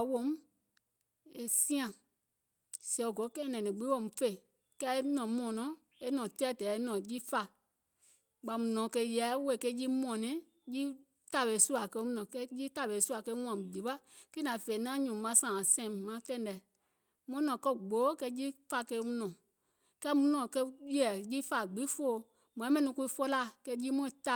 weèum e siȧŋ sèè wò go kɛ̀ɛ̀nɛ̀ŋ nɛ̀ŋ gbiŋ wèè woum fè, kɛɛ e nɔ̀ŋ mɔ̀ɔ̀nɔŋ e nɔ̀ŋ tɛ̀ɛ̀tɛ̀ɛ̀ e nɔ̀ŋ jiifȧa, ɓɔ̀ùm nɔ̀ŋ kè yɛ̀ɛ wèè ke jii mɔ̀ɔ̀nɛŋ, ke jii tȧwè sùȧ keum nɔ̀ŋ, ke jii tȧwè sùȧ ke wuȧùm jìwa, kiŋ nȧŋ fè naȧŋ nyùùŋ e sȧȧŋ maŋ sɛ̀ìŋ nɛ taìŋ nɛɛ̀, muŋ nɔ̀ŋ ko gboo ke jiifȧa keum nɔ̀ŋ, kɛɛ muŋ nɔ̀ŋ ke yɛ̀ɛ̀ jiifȧa gbiŋ fòo, mùŋ yɛmɛ̀ nɔŋ kuii felaaȧ ke jii mɔɛ̀ŋ